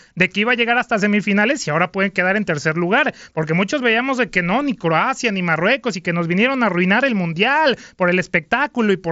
de que iba a llegar hasta semifinales y ahora pueden quedar en tercer lugar, porque muchos veíamos de que no, ni Croacia, ni Marruecos, y que nos vinieron a arruinar el Mundial por el espectáculo, y